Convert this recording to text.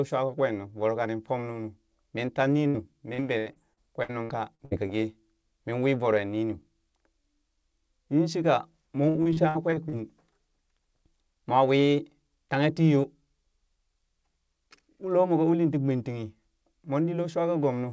looshew kakwennu voro kanin fom ninu min ta ninu yin benee kwee nuŋka mika gee min wii voroo ninuu yin shika mon uun shangha kwee kwin moo wee tannghe tii yoo lomo ka uli tii bwintinghi mon ɗii looshuwa ka gomnu